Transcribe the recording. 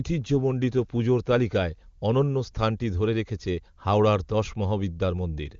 ঐতিহ্য মণ্ডিত পুজোর তালিকায় অনন্য স্থানটি ধরে রেখেছে হাওড়ার দশমহাবিদ্যার মন্দির